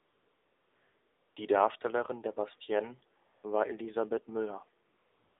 Die Darstellerin der Bastienne war Elisabeth Müller.